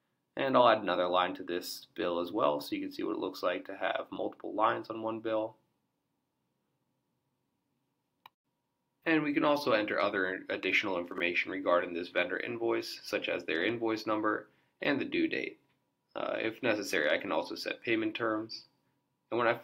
And I'll add another line to this bill as well so you can see what it looks like to have multiple lines on one bill. And we can also enter other additional information regarding this vendor invoice, such as their invoice number and the due date. Uh, if necessary, I can also set payment terms. And when I